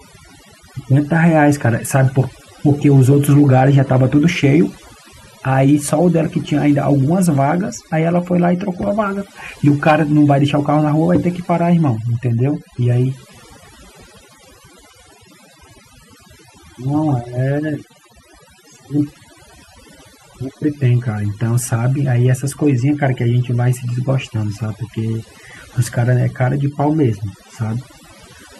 50 reais, cara, sabe? Por, porque os outros lugares já tava tudo cheio, aí só o dela que tinha ainda algumas vagas, aí ela foi lá e trocou a vaga. E o cara não vai deixar o carro na rua, vai ter que parar, irmão, entendeu? E aí, não, é, sempre tem, cara. Então, sabe? Aí essas coisinhas, cara, que a gente vai se desgostando, sabe? Porque os caras é cara de pau mesmo, sabe?